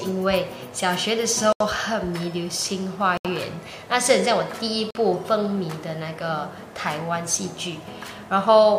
因为小学的时候很迷《流星花园》，那是很在我第一部风靡的那个台湾戏剧。然后